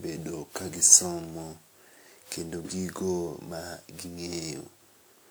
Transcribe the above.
kagisomo, kendo gigo maging'eyo.